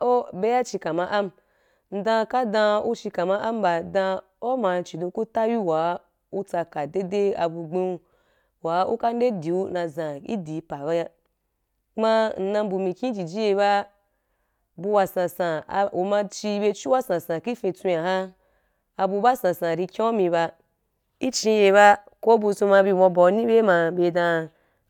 “oh” be yan chi ka ma am, ndan, ka dan uchi ka ma amba, dan aúma chidon ku fa ya wa’a utsaka dede abu gbe’u, wa uka de diu na zan idiu pa ba, ku uka de diu na zan idiu pa ba, ku ma nna mbu mikhi ijiji ye ba bu wasansan, uma chi bechu wasɛnsɛn ki fintweh aha, abu ba sansan ke kyeu mi ba, icin ye ba ku buzun ma bi, uma ba’uni ibe ma, be san